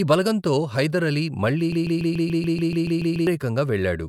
బలగంతో హైదర్ అలీ మళ్లీ వ్యతిరేకంగా వెళ్ళాడు.